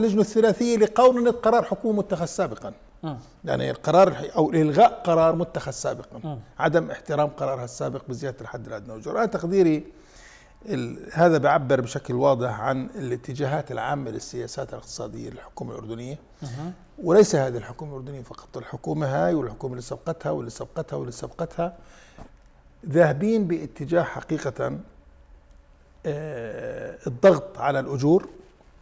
اللجنه الثلاثيه لقانون قرار حكومه متخذ سابقا آه. يعني القرار او الغاء قرار متخذ سابقا آه. عدم احترام قرارها السابق بزياده الحد الادنى انا تقديري هذا بيعبر بشكل واضح عن الاتجاهات العامة للسياسات الاقتصادية للحكومة الأردنية وليس هذه الحكومة الأردنية فقط الحكومة هاي والحكومة اللي سبقتها واللي سبقتها واللي سبقتها ذاهبين باتجاه حقيقة آه، الضغط على الأجور